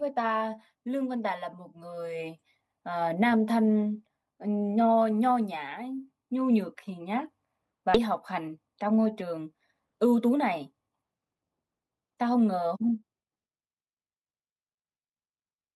với ta Lương Văn Đạt là một người ờ, nam thanh ờ, nho nho nhã nhu nhược hiền nhát và học hành trong ngôi trường ưu tú này ta không ngờ